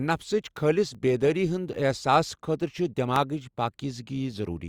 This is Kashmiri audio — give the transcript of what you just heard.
نفسٕچ خٲلص بیدٲری ہنٛدۍ احساس خٲطرٕ چھِ دٮ۪ماغٕچ پٲکیزگی ضروٗری۔